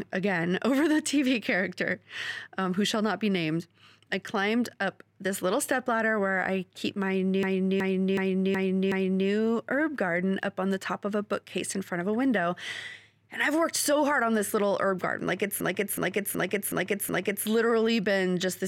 again over the TV character, um, who shall not be named. I climbed up this little step ladder where I keep my new herb garden up on the top of a bookcase in front of a window. And I've worked so hard on this little herb garden. Like, it's literally been just this